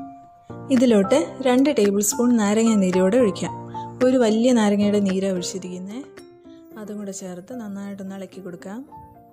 ഇതിലോട്ട് രണ്ട് table spoon നാരങ്ങ നീരോടെ ഒഴിക്കാം ഒരു വലിയ നാരങ്ങയുടെ നീരാണ് ഒഴിച്ചിരിക്കുന്നത് അതും കൂടെ ചേർത്ത് നന്നായിട്ടൊന്ന് ഇളക്കി കൊടുക്കാം